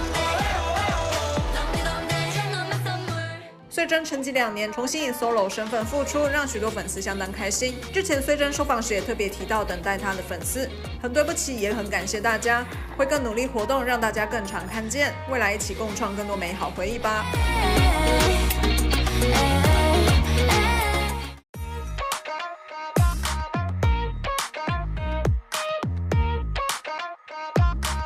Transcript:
穗珍沉寂两年，重新以 solo 身份复出，让许多粉丝相当开心。之前穗珍受访时也特别提到，等待他的粉丝很对不起，也很感谢大家，会更努力活动，让大家更常看见，未来一起共创更多美好回忆吧。